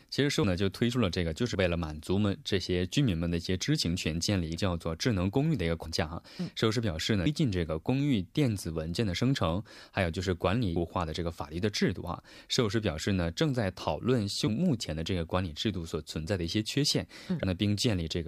其实呢就推出了这个，就是为了满足们这些居民们的一些知情权，建立一叫做智能公寓的一个框架。嗯。友师表示呢，进这个公寓电子文件的生成，还有就是管理务化的这个法律的制度啊。友师表示呢，正在讨论修目前的这个。管理制度所存在的一些缺陷，然呢，并建立这